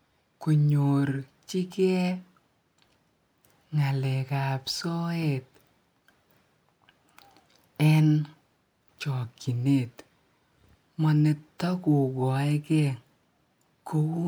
konyorchigee ngaleek ab soet en chokyineet, monetokogoi gee, koou